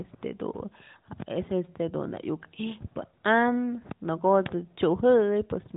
este dun este dun iuk ijpë an, nëkot's t'syujëy pues